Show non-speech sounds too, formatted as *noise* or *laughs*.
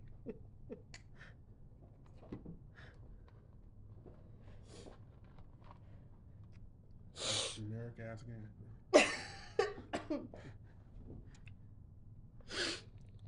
generic ass game. *laughs*